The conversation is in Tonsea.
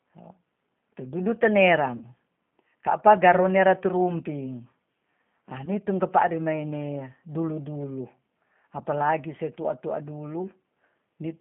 tududu tenierang ka'pa garone raturumping anitung kepade maine dulu-dulu apalagi setua-tua dulu